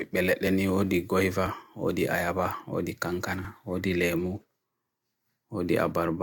ɗe naangeji ɗiɗi a